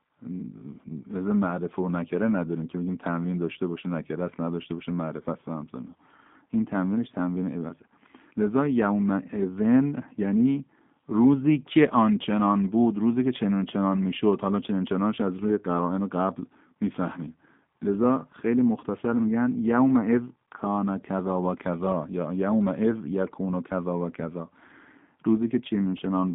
از معرفه و نکره نداریم که بگیم تنوین داشته باشه نکره است نداشته باشه معرفه است و همزانا این تنوینش تنوین عوضه لذا یوم اذن یعنی روزی که آنچنان بود روزی که چنان چنان میشد حالا چنان چنانش از روی قرائن قبل میفهمیم لذا خیلی مختصر میگن یوم اذ کان کذا و کذا یا یوم اذ یکون کذا و کذا روزی که چنین چنان